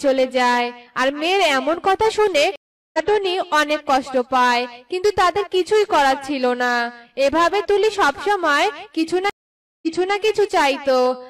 চলে যায় আর মেয়ের এমন কথা শুনে টোনাটনি অনেক কষ্ট পায় কিন্তু তাদের কিছুই করার ছিল না এভাবে তুলি সবসময় কিছু না কিছু চাইতো